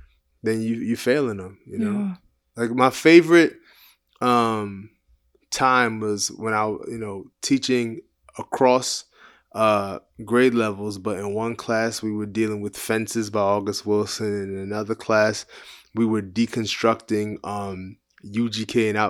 then you you failing them. You know. Yeah. Like my favorite um time was when I you know teaching across uh, grade levels, but in one class we were dealing with Fences by August Wilson, and in another class we were deconstructing um, UGK and